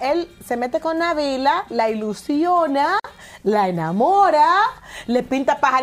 él se mete con Navila, la ilusiona, la enamora, le pinta pajaritos